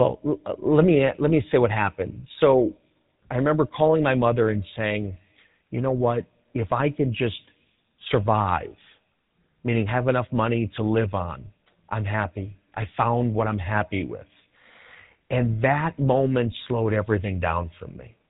well, uh, let me let me say what happened. So, I remember calling my mother and saying, "You know what? If I can just survive, meaning have enough money to live on, I'm happy. I found what I'm happy with." And that moment slowed everything down for me.